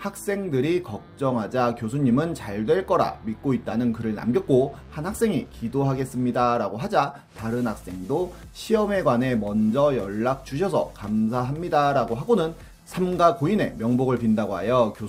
학생들이 걱정하자 교수님은 잘 될 거라 믿고 있다는 글을 남겼고 한 학생이 기도하겠습니다라고 하자 다른 학생도 시험에 관해 먼저 연락 주셔서 감사합니다라고 하고는 삼가 고인의 명복을 빈다고 하여